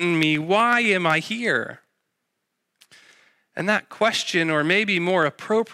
me? Why am I here? And that question, or maybe more